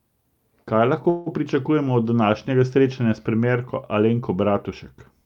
Kaj lahko pričakujemo od današnjega srečanja s premierko Alenko Bratušek?